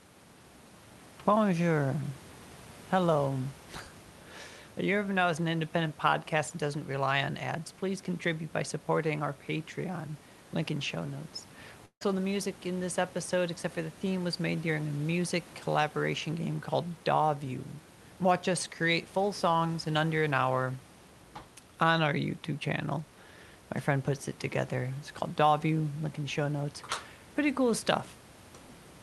Bonjour. Hello. A Year From Now is an independent podcast and doesn't rely on ads. Please contribute by supporting our Patreon. Link in show notes. Also, the music in this episode, except for the theme, was made during a music collaboration game called Dawview. Watch us create full songs in under an hour on our YouTube channel. My friend puts it together. It's called Dawview. Link in show notes. Pretty cool stuff.